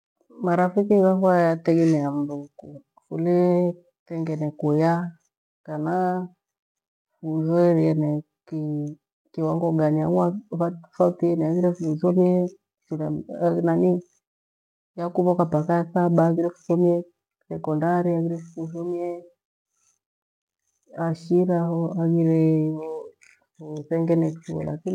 Marafiki ghakwa yategemea mru kule vulethengene kuya kana vuthoirene kiwango gani angiu vatofautiene haghire vuthomie ya kuvoka mpaka ya thaba haghire futhomie thekondari haghire futhomie ashira ho, haghire vuthengene chuo lakini